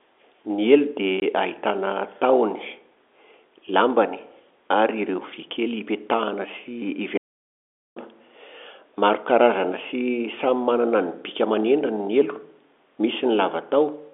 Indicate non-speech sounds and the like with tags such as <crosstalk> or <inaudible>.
Ny elo dia ahitana <hesitation> tahony, lambany ary ireo vy kely ipetahana sy lamba. Maro karazana sy samy manana ny bika aman'endriny ny elo. Misy ny lava taho,